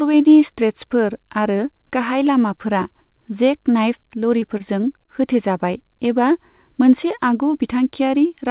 मटरवेनि स्ट्रेट्चफोर आरो गाहाय लामाफोरा जेक नाइफ्ड लरिफोरजों होथेजाबाय एबा मोनसे आगु बिथांखिआरि